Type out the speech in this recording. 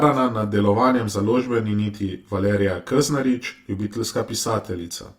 nad delovanjem založbe ni niti Valerija Krznarič, ljubiteljska pisateljica.